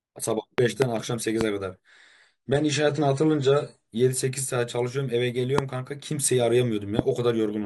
Sabah beşten akşam sekize kadar. Ben iş hayatına atılınca yedi sekiz saat çalışıyorum eve geliyorum kanka. Kimseyi arayamıyordum ya. O kadar yorgun